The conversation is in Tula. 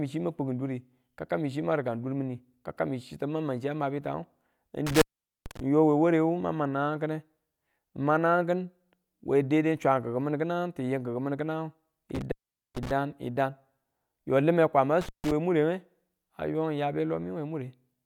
chima kukin dure, ka kammi chi mang rikang dur mine, kammi chitu mang mang chiyan ma bitangu n n yo we ware wu mang nangang ki̱ne nangang ki̱ne we daidai chaaki ki n min kinangu ti ying kiku min kinangu yida yida yida yo lime kwama murenge a yo n ya belomi we mure